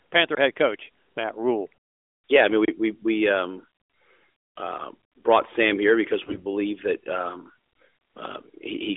Panther head coach Matt Rhule. Yeah, I mean, we we we um, uh, brought Sam here because we believe that um, uh, he, he